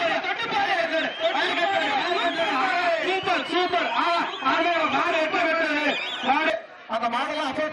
அந்த மாடெல்லாம்